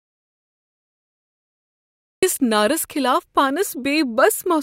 کینیڈاہس کس نارس خلاف پانس بے بس